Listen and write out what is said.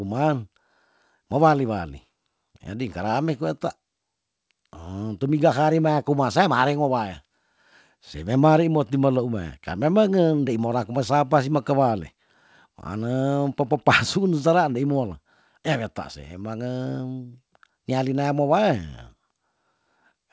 kuman mewali wali jadi karame kwet tumiga hari mea kumase mari mo waya se memangri motimeleume karna menge ndei morakme sapa si mekewale weane pepepasun sera ndei mola yah weta sehe mangen yalinea mowaya